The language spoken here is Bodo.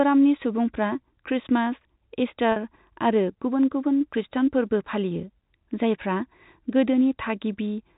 मिज'रामनि सुबुंफ्रा क्रिस्टमास, ईस्टार आरो गुबुन गुबुन खृष्टान फोरबो फालियो, जायफ्रा गोदोनि थागिबि